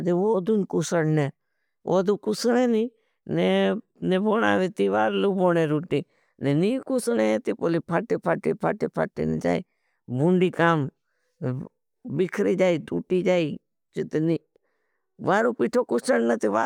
काजे वोदून कुशने। वोदू कुशने नी ने बुनावे ती वारलू बुने रुटी। ने नी कुशने ती पूली फाटे फाटे फाटे फाटे ने जाए भून्डी काम बिखरे जाए तूटी जाए चितनी। वारू पीठा कुशन ने ती